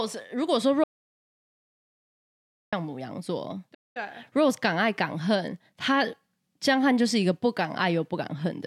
如果说 Rose 像母羊座，对，Rose 敢爱敢恨，他江汉就是一个不敢爱又不敢恨的